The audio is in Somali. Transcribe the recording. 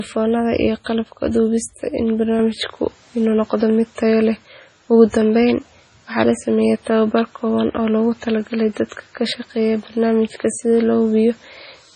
makarafoonada iyo qalabka duubista si barnaamijku u noqdo mid tayo leh ugu dambayn waxaa la sameeyaa tababar kooban oo loogu talagalay dadka ka shaqeynaya barnaamijka si loo hubiyo